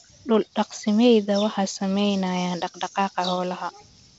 Dhul daaqsimeedyada waxaa saameynaya dhaqdhaqaaqa xoolaha.